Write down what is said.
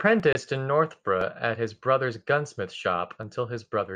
apprenticed in Northborough at his brother's gunsmith shop until his brother